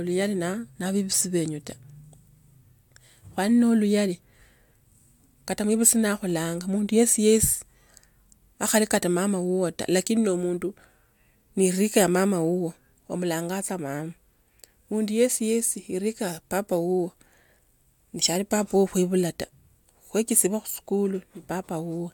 luyali ne na bebusi benyu ta. Kwali no luyali, kata mwebusi nakhulanga, mundu yesi yesi yakhali kata mama wuwo taa lkn no omundu, ne erika ya mama wuwo, omulanga tsa mama, mundu yesi yesi irika ya papa wowo, na tsali papa woo khuibula taa, khuekisibwa musikuli ne papa wuwo,